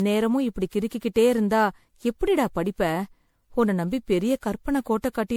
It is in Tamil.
எந்நேரமும் இப்டி கிறுக்கிட்டே இருந்தா, எப்படிடா படிப்ப...உன்ன நம்பி பெரிய கற்பனக்கோட்ட